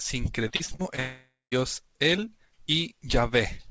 sincretismo dios El y Yahveh.